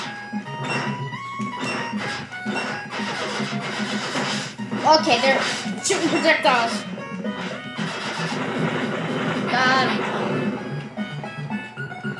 Okay, they're shooting projectiles. Got him.